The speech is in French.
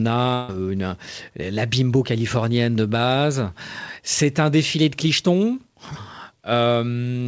a une, la bimbo californienne de base. C'est un défilé de clichetons. c'est